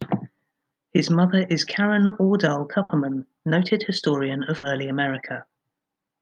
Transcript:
His mother is Karen Ordahl Kupperman, noted historian of Early America.